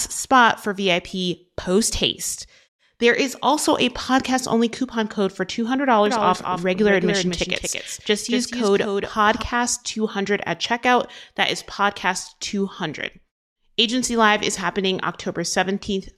spot for VIP post haste. There is also a podcast only coupon code for $200 off regular admission tickets. Just use code podcast200 at checkout. That is podcast200. Agency Live is happening October 17th